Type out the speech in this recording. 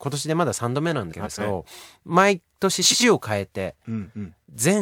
はい、今年でまだ3度目なんですけど、はい、毎年市を変えて、全